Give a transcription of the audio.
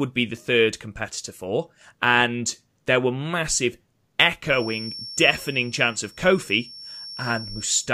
would be the third competitor for, and there were massive, echoing, deafening chants of Kofi, and Mustafa